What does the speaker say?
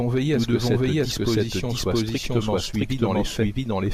Nous devons veiller à ce que cette disposition soit strictement suivie dans les